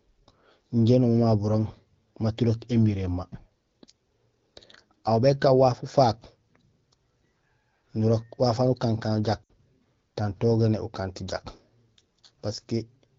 injé noom mama burooŋ mat irook émirémé. Aw békaan waaf ufaak, nurok waaf wawu nakan kaan wo jak tang togéné waaf wawu ukanut wo jak parce que